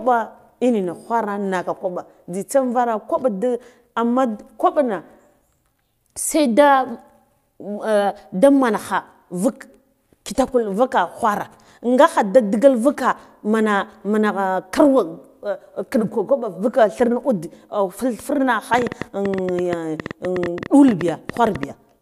kwaɓa ininan khwura naka kwaɓa jzitse invara kwaɓa di amma kwaɓana seda di da mankha vuk ki takul vaka kwara ngakha da digal vuka mana mana kwarwa karwa kiɗ ga kwaɓa vuka thirna ude ful yurna khanya ɗul biya kwarabiya